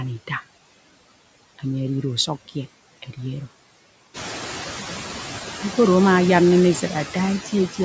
usukkied edi oro. Mkpk oro ama anyad nin esid ata eti eti